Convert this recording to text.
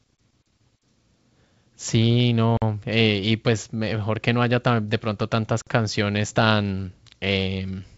Sí, no. eh, y pues mejor que no haya tan- de pronto tantas canciones tan, em,